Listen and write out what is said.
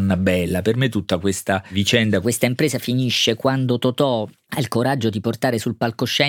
Annabella. Per me tutta questa vicenda, questa impresa finisce quando Totò ha il coraggio di portare sul palcoscenico